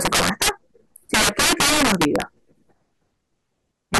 así como está. Si ella quiere que venga y nos diga. Yo